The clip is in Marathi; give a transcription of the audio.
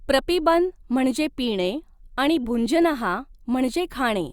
प्रपिबन म्हणजे पिणे आणि भुञ्जनः म्हणजे खाणे.